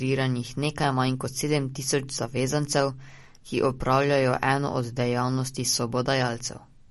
registriranih nekaj manj kot sedem tisoč zavezancev, ki opravljalo eno od dejavnosti sobodajalcev.